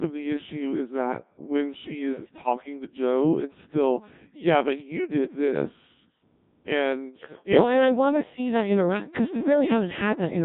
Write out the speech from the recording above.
of the issue is that when she is talking to Joe, it's still, yeah, but you did this. And if, well, and I want to see that interact because we really haven't had that